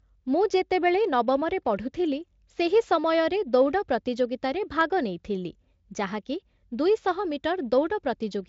ମୁଁ ଯେତେବେଳେ ନବମରେ ପଢ଼ୁଥିଲି, ସେହି ସମୟରେ ଦୌଡ଼ ପ୍ରତିଯୋଗିତାରେ ଭାଗ ନେଇଥିଲି ଯାହାକି, ଦୁଇଶହ ମିଟର ଦୌଡ଼ ପ୍ରତିଯୋଗିତା